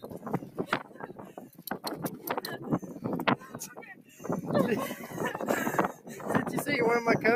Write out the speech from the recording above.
Did you see you wearing my coat?